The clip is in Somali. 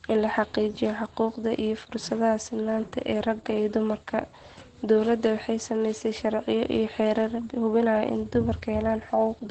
in la xaqiijiyo xuquuqda iyo fursadaha sinnaanta ee ragga iyo dumarka. Dowladda waxay sameysay sharciyo iyo xeerar hubinaya in dumarku helaan xuquuqdooda